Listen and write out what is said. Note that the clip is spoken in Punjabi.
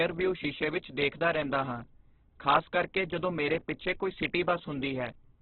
ਰੀਅਰਵਿਊ ਸ਼ੀਸ਼ੇ ਵਿੱਚ ਦੇਖਦਾ ਰਹਿੰਦਾ ਹਾਂ, ਖਾਸ ਕਰਕੇ ਜਦੋਂ ਮੇਰੇ ਪਿੱਛੇ ਕੋਈ ਸਿਟੀ ਬੱਸ ਹੁੰਦੀ ਹੈ।